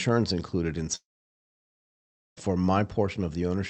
insurance included inside for my portion of the ownership